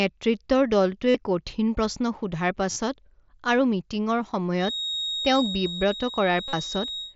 নেতৃত্বৰ দলটোৱে কঠিন প্ৰশ্ন সোধাৰ পাছত আৰু মিটিঙৰ সময়ত তেওঁক বিব্ৰত কৰাৰ পাছত